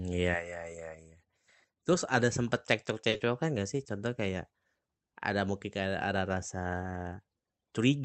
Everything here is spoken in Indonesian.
iya iya iya ya. terus ada sempet cekcok cekcok kan gak sih contoh kayak ada mungkin ada, ada rasa